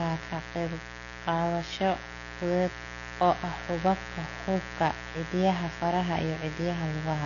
ka qaybqaadasho fudud oo ah xuubabka xuubka, cidiyaha faraha iyo cidiyaha lugaha.